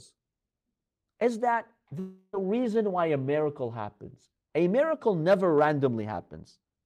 is that there reason why a miracle happens. A miracle never randomly happens,